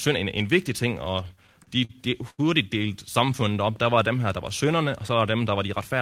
synd en, en vigtig ting, og de, de hurtigt delte samfundet op. Der var dem her, der var synderne, og så var dem, der var de retfærdige.